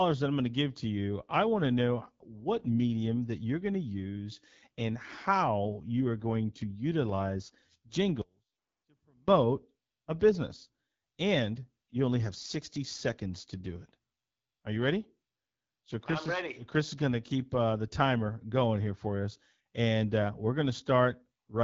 dollars that I'm going to give to you, I want to know what medium that you're going to use and how you are going to utilize jingles promote a business. And you only have 60 seconds to do it. Are you ready? So, Chris I'm is, ready. Chris is going to keep uh, the timer going here for us. And uh, we're going to start